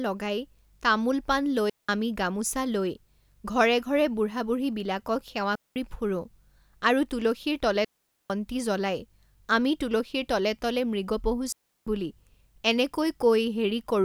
লগাই তামোল পাণ লৈ আমি গামোচা লৈ ঘৰে ঘৰে বুঢ়া বুঢ়ীবিলাকক সেৱা কৰি ফুৰোঁ আৰু তুলসীৰ তলে বন্তি জ্বলাই আমি তুলসীৰ তলে তলে মৃগ পহু বুলি এনেকৈ কৈ হেৰি